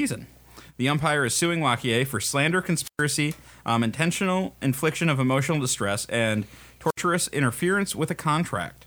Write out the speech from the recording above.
season. The umpire is suing Lockliear for slander, conspiracy, um, intentional infliction of emotional distress, and torturous interference with a contract.